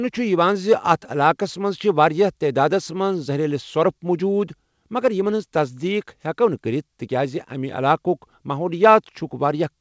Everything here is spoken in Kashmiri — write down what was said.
چھُ یِوان زِ اَتھ علاقَس منٛز چھِ واریٛاہ تعدادَس منٛز زَہریٖلہٕ سۄرپھ موٗجوٗد، مگر یِمن ہِنٛز تصدیق ہٮ۪کو نہٕ کٔرِتھ تِکیٛازِ اَمہِ علاقُک ماحولیات چھُکھ واریٛاہ